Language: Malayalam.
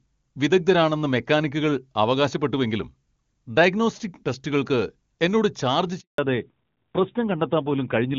വിദഗ്ധരാണെന്ന് മെക്കാനിക്കുകൾ അവകാശപ്പെട്ടുവെങ്കിലും 'ഡയഗ്നോസ്റ്റിക് ടെസ്റ്റുകൾക്ക്' എന്നോട് ചാർജ് ചെയ്യാതെ പ്രശ്നം കണ്ടെത്താൻ പോലും കഴിഞ്ഞില്ലന്നോ?